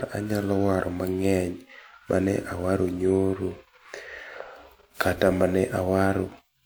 anyalo waro mang'eny, mane awaro nyoro kata mane awaro